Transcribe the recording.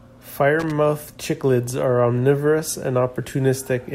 Firemouth cichlids are omnivorous and opportunistic in